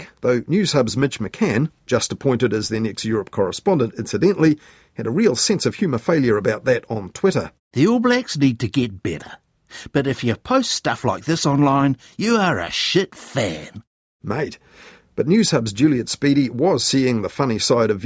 though Newshub's Mitch McCann, just appointed as their next Europe correspondent, incidentally, had a real sense of humour failure about that on Twitter. The All Blacks need to get better. But if you post stuff like this online, you are a shit fan. Mate, but Newshub's Juliet Speedy was seeing the funny side of